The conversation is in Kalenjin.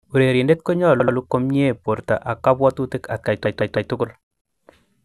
Urerindet konyolu komii komyee porto ak kapwotutik atkai tugul